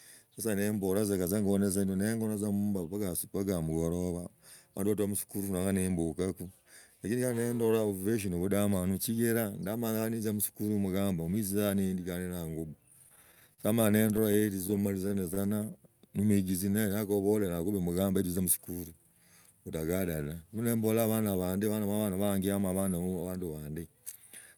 sasa anembora tza leka za ngoni ommumba mpaka akoloba, abandu barura mushikulu ndaba nimbukakho shikila nindoloka obubishi nobudamans; sichira ndaamanya nishia mushikulu mugamba, muibush anindu kandi, kha nindola heri, omalizane tzanu, nakuhizi tza tzinni nagube mukamba elilza muikils odakata da khulwa embola abana abanye nomba abana ba abandu ba abandu bandi,